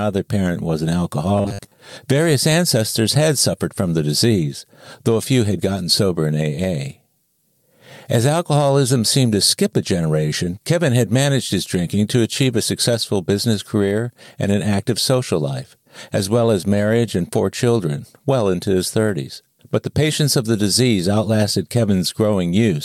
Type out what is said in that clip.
neither parent was an alcoholic, various ancestors had suffered from the disease, though a few had gotten sober in AA. As alcoholism seemed to skip a generation, Kevin had managed his drinking to achieve a successful business career and an active social life as well as marriage and four children, well into his 30s. But the patience of the disease outlasted Kevin's growing use